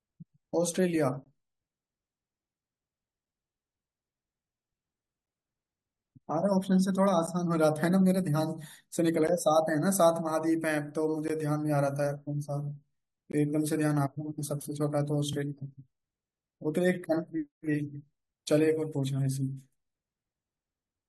Australia सारे option से थोड़ा आसान हो जाता है ना मेरे ध्यान से निकल गया सात है ना सात महाद्वीप हैं तो मुझे ध्यान में आ रहा था कौन सा एकदम से ध्यान आता है सबसे छोटा तो ऑस्ट्रेलिया वो तो एक कंट्री थी। चलिए एक और पूछना इसी